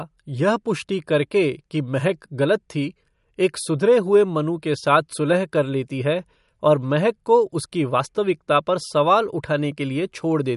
यह पुष्टि करके कि महक गलत थी, एक सुधरे हुए मनु के साथ सुलह कर लेती है, और महक को उसकी वास्तविकता पर सवाल उठाने के लिए छोड़